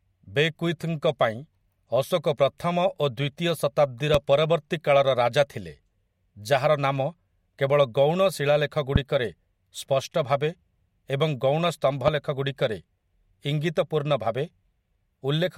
ବେକ୍ୱିଥଙ୍କ ପାଇଁ ଅଶୋକ ପ୍ରଥମ ଓ ଦ୍ୱିତୀୟ ଶତାବ୍ଦୀର ପରବର୍ତ୍ତୀ କାଳର ରାଜା ଥିଲେ, ଯାହାର ନାମ କେବଳ ଗୌଣ ଶିଳାଲେଖଗୁଡ଼ିକରେ ସ୍ପଷ୍ଟ ଭାବେ ଏବଂ ଗୌଣ ସ୍ତମ୍ଭଲେଖଗୁଡ଼ିକରେ ଇଙ୍ଗିତପୂର୍ଣଭାବେ ଉଲ୍ଲେଖ